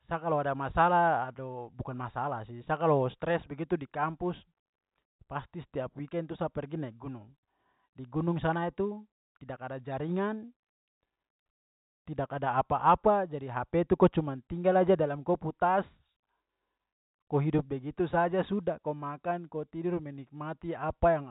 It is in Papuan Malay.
Sa kalo ada masalah, aduh, bukan masalah sih, sa kalo stres begitu di kampus pasti setiap weekend itu sa pergi naik gunung. Di gunung sana itu tidak ada jaringan, tidak ada apa-apa, jadi HP itu ko cuma tinggal aja dalam ko pu tas, ko hidup begitu saja, sudah. Ko makan, ko tidur, menikmati apa yang